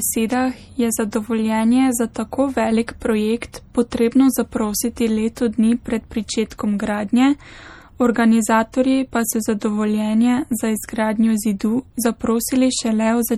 besedah je za dovoljenje za tako velik projekt potrebno zaprositi leto dni pred pričetkom gradnje, organizatorji pa so za dovoljenje za izgradnjo zidu zaprosili šele v